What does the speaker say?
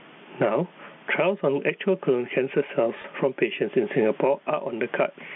now trials on actual colon cancer cells from patients in Singapore are on the cards